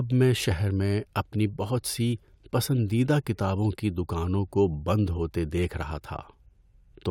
میں شہر میں اپنی بہت سی پسندیدہ کتابوں کی دکانوں کو بند ہوتے دیکھ رہا تھا تو